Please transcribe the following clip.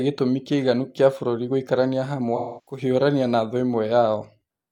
gĩtũmi kĩiganu kĩa bũrũri gũikarania hamwe, kũhiũrania na thũ ĩmwe yao.